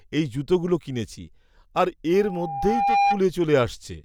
এই জুতোগুলো কিনেছি আর এর মধ্যেই তো খুলে চলে আসছে।